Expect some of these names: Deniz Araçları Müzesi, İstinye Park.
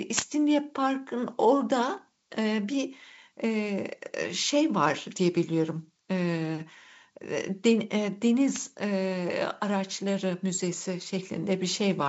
İstinye Park'ın orada e, bir e, şey var diye biliyorum. E, e, den- e, Deniz e, Araçları Müzesi şeklinde bir şey